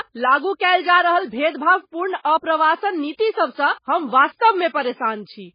लागू कएल जा रहल भेदभावपूर्ण अप्रवासन नीतिसभसँ हम वास्तवमे परेशान छी।